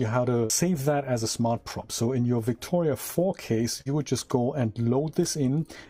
you how to save that as a smart prop. So in your Victoria 4 case, you would just go and load this in